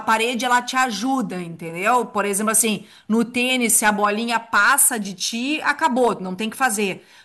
parede, ela te ajuda, entendeu? Por exemplo, assim, no tênis, se a bolinha passa de ti, acabou, tu não tem o que fazer.